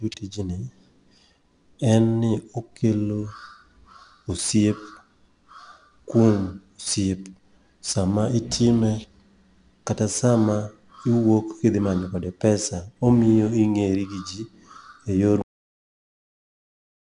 tiyo tijni en ni okelo osiep kuom osiep sama itime, kata sama iwuok kidhi manyo kode pesa . Omiyo ing'eri gi ji e yor